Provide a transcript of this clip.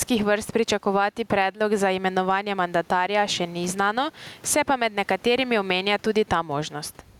vrst pričakovati predlog za imenovanje mandatarja, še ni znano, se pa med nekaterimi omenja tudi ta možnost.